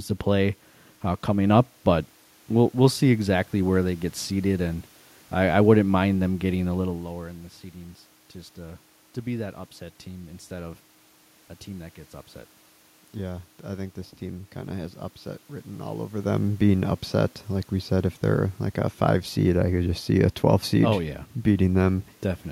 to play uh, coming up, but we'll we'll see exactly where they get seated, and I, I wouldn't mind them getting a little lower in the seedings just to to be that upset team instead of a team that gets upset. Yeah, I think this team kind of has upset written all over them. Being upset, like we said, if they're like a five seed, I could just see a twelve seed. Oh yeah, beating them definitely.